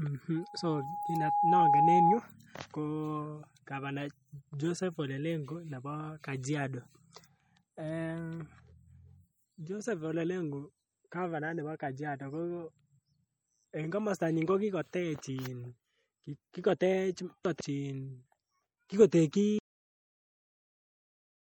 um so nongen en yuu koo governor Joseph olelengu nebo kajiado um , Joseph olelengu governor ni bo Kajiado en komostonyin ko kikotej kikotej in, kikotegyi